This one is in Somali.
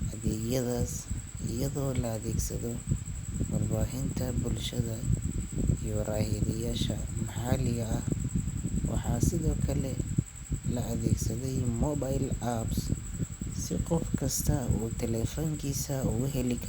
adeegyadaas, iyadoo la adeegsado warbaahinta bulshada iyo raadiyeyaasha maxalliga ah. Waxaa sidoo kale la adeegsaday mobile apps si qof kasta uu taleefankiisa uga heli